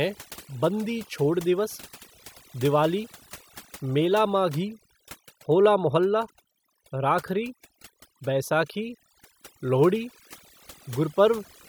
बंदी छोड़ दिवस, दिवाली, मेला माघी, होला मोहल्ला, राखरी, बैसाखी, लोहड़ी, गुरपर्व,